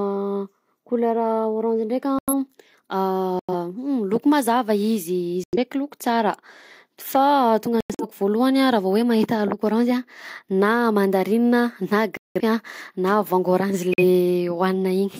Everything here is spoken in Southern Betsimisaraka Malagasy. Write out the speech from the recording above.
Kolera orange ndreka a loko mazava izy izy dreky loko tsara fa tonga voalohany a raha vao hoe mahita loko orange a na mandarine, na grefy a, na voangy orange le hoanina iny